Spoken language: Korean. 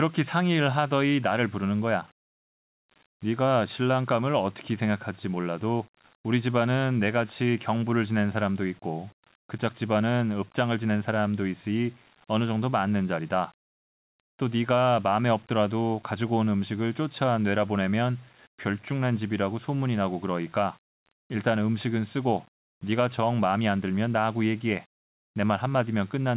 그렇게 상의를 하더이 나를 부르는 거야. 네가 신랑감을 어떻게 생각할지 몰라도 우리 집안은 내같이 네 경부를 지낸 사람도 있고 그짝 집안은 읍장을 지낸 사람도 있으니 어느 정도 맞는 자리다. 또 네가 마음에 없더라도 가지고 온 음식을 쫓아 내라보내면 별중난 집이라고 소문이 나고 그러니까 일단 음식은 쓰고 네가 정 마음이 안 들면 나하고 얘기해. 내 말 한마디면 끝난다.